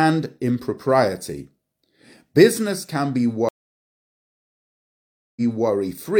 and impropriety. Business can be worry free